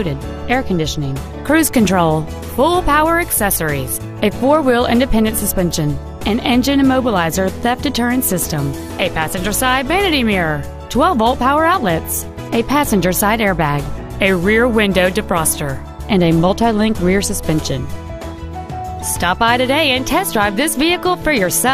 Air conditioning, cruise control, full power accessories, a four-wheel independent suspension, an engine immobilizer theft deterrent system, a passenger side vanity mirror, 12-volt power outlets, a passenger side airbag, a rear window defroster, and a multi-link rear suspension. Stop by today and test drive this vehicle for yourself.